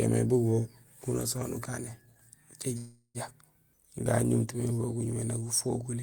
may bugubo wanasaan waan ukané jajak, gaŋumuti mé bugo guŋumé nak gufokuli.